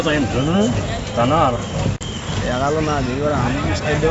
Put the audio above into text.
enkiremore kenyokita aitobir losekin lenkiremore.